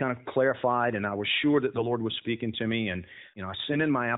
kind of clarified, and I was sure that the Lord was speaking to me. And you know, I sent in my